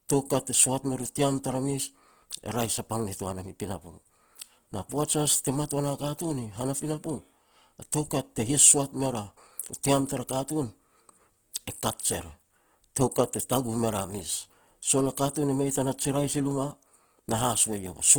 toukat te soat me ru tiam tara mes, e raeh sapang nitoa nam i pinapo, na poaj te mat si wana katun i han a pinapo, toukat te hi sosoat me ria tiam tara katun e kaj er, toukat te taguh me ria mes. Sol a katun e mei ta na ji rais i luma, na haso eiau